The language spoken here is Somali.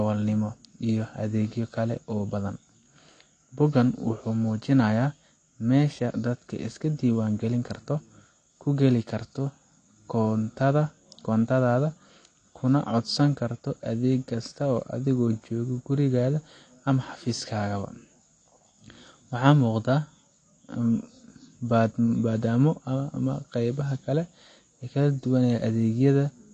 darawalnimo, iyo adeegyo kale oo badan. Boggan wuxuu muujinayaa meesha aad iska diiwaan gelin karto, ku gali karto koontadaada, kuna codsan karto adeeg kasta adigoo jooga gurigaaga ama xafiiskaaga. Waxaa muuqda badhamo ama qaybaha kala duwan ee adeegyada,